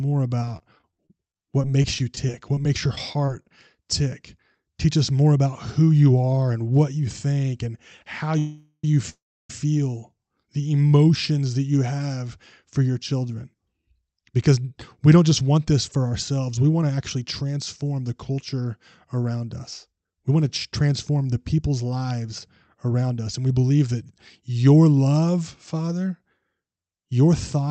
more about what makes you tick, what makes your heart tick. Teach us more about who you are and what you think and how you feel the emotions that you have for your children. Because we don't just want this for ourselves, we want to actually transform the culture around us. We want to transform the people's lives around us. And we believe that your love, Father, your thoughts